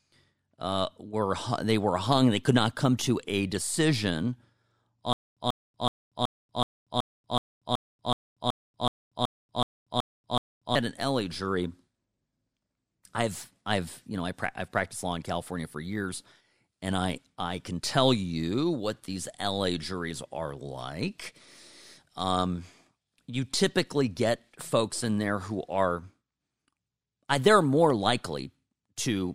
Uh, were they were hung? They could not come to a decision on had an LA jury. I've I've you know I pra- I've practiced law in California for years, and I I can tell you what these LA juries are like. Um, you typically get folks in there who are they're more likely to